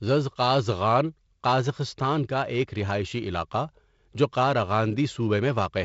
Zhezkazgan Kazakhstan کا ایک رہائشی علاقہ جو قاراغاندی صوبہ میں واقع